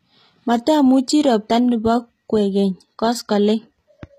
matamuchi robta nibo kwekeny koskoleny